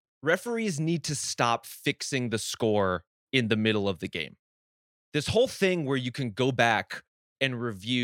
Referees need to stop fixing the score in the middle of the game. This whole thing where you can go back and review